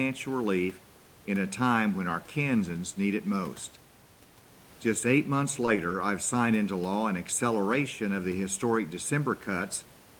financial relief in a time when Arkansans need it most. Just eight months later, I've signed into law an acceleration of the historic December cuts